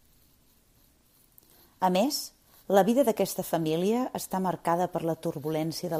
A més, la vida d'aquesta família està marcada per la turbulència